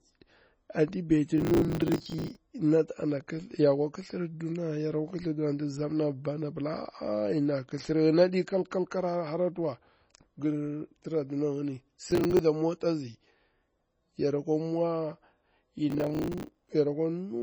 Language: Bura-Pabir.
anti i beti nu mdirki nati yora kwa kithlirir duna yaru, yara kwa kithlirir duna anti zamna bi baha pila a a ina, kithlirir ngini aɗi kalkal kara harati wa, ngir tira duna ngini, sir ƙida mota a nzi, yara kwa mwa yakwa nu